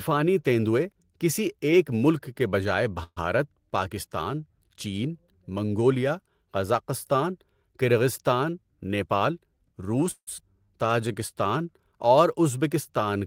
برفانی تیندوے، کسی ایک ملک کی بجائے بھارت، پاکستان، چین، منگولیا، قزاقستان، كرغستان، نیپال، روس، تاجکستان اور ازبکستان